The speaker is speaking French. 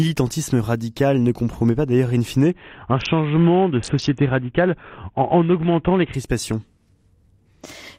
militantisme radical ne compromet pas d'ailleurs in fine un changement de société radicale en, augmentant les crispations